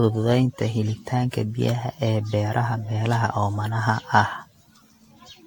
Fududeynta helitaanka biyaha ee beeraha meelaha oomanaha ah.